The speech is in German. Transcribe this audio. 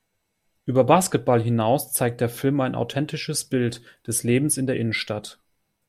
Über Basketball hinaus zeigt der Film ein authentisches Bild des Lebens in der Innenstadt.